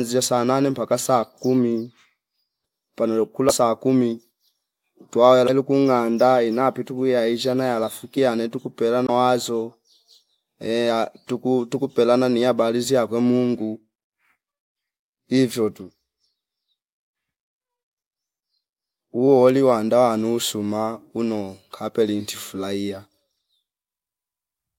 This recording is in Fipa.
saa nane paka saa kumi panolo kula saa kumi twa waela kailuku nganda ina pitu kuyaisha na ya rafiki yanetu kupela na mawazo ehh tuku- tukupela nani yabalizi akwe Mungu ivyo tu. Uwo woli wanda wanusuma uno kapeli inti fulahia